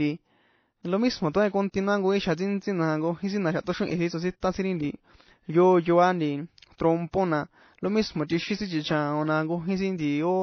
nti lo mismo tóhen continuar kojin xjan ntsíntsí na nkojín sin na na̱xa̱ tóxrihi̱n sin tsotsíta sin ri nti yóyó á nti trompo na lo mismo tjixin sin chichaon na nkojín sin ó